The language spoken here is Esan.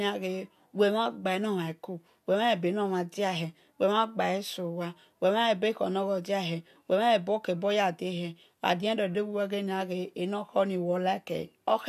mieghe weh mhan gba nor mhan ko weh mhanle belomhan diahe weh mhan gbae sowa weh mhaele bor yar day heh at the end of the day wi wel ghania enokhor ni wor like e̱ okhe